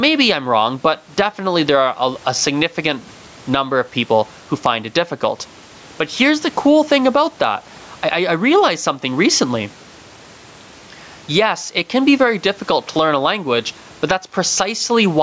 maybe I'm wrong, but definitely there are a, a significant number of people who find it difficult. But here's the cool thing about that I, I realized something recently. Yes, it can be very difficult to learn a language, but that's precisely